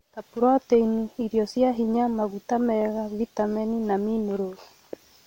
ta proteini, irio cia hinya, maguta mega, vitamini, na minerals.